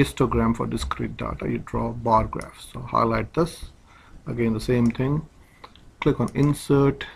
histogram for discrete data you draw bar graph so highlight this again the same thing click on insert